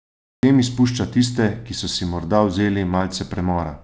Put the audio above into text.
tem izpušča tiste, ki so si morda vzeli malce premora.